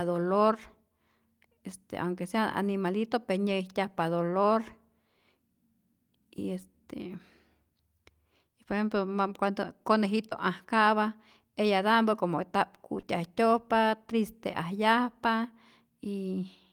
dolor, este aunque sea nimalito pe nyä'ijtyajpa dolor y este por ejemplo mam cuando conejito't ajka'pa eyata'mpä como nta'p ku'tyajtyo'pa, triste'ajyajpa y